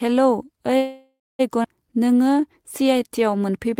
Hello! ओइ नोङो सिआइटिआव